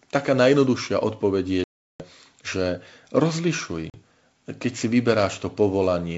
taká najjednoduchšia odpoveď je, že rozlišuj, keď si vyberáš to povolanie,